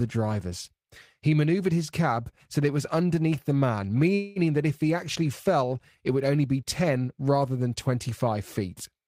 drivers. He maneuvered his cab so that it was underneath the man, meaning that if he actually fell, it would only be 10 rather than 25 feet.